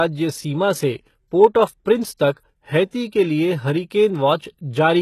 सीमा से Port au Prince तक Haiti के लिए हरिकेन वॉच जारी